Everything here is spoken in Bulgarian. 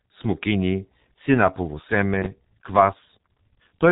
смокини, синапово семе, квас. Той